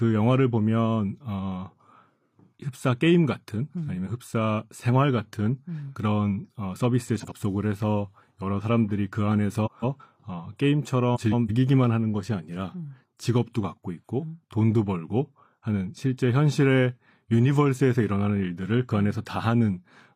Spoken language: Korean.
그 영화를 보면 어 흡사 게임 같은 아니면 흡사 생활 같은 그런 어, 서비스에 접속을 해서 여러 사람들이 그 안에서 어, 게임처럼 즐기기만 하는 것이 아니라 음. 직업도 갖고 있고 음. 돈도 벌고 하는 실제 현실의 유니버스에서 일어나는 일들을 그 안에서 다 하는